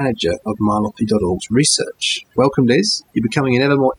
manager of myelopathy.org's research. Welcome, Liz. You're becoming an ever more